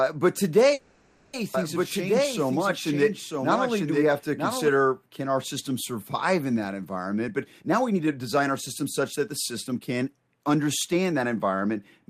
but today, things have changed so much, in that not only do we have to consider can our system survive in that environment, but now we need to design our system such that the system can understand that environment,